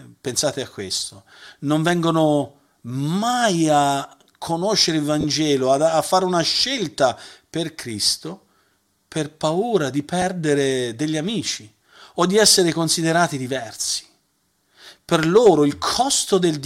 pensate a questo, non vengono mai a conoscere il Vangelo, a, a fare una scelta per Cristo, per paura di perdere degli amici o di essere considerati diversi. Per loro il costo del